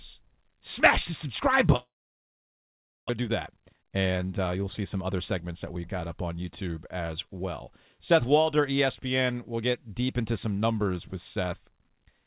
smash the subscribe button. do that. And uh, you'll see some other segments that we've got up on YouTube as well. Seth Walder, ESPN, will get deep into some numbers with Seth